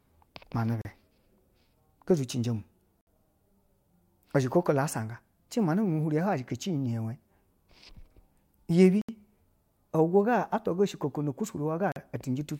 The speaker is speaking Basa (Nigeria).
ga zhije bu o ziko oko la a sanga huri ya hwayi cihin nu yewe, iyebi a hngo ga atwa ga oshikoko no, okushu ruwa ga i cenje tufu